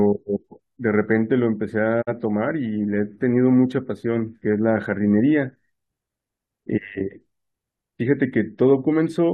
de repente lo empecé a tomar y le he tenido mucha pasión, que es la jardinería. Eh, Fíjate que todo comenzó